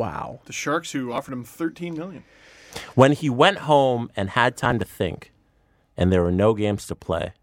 Wow. The Sharks who offered him 13 million. When he went home and had time to think, and there were no games to play,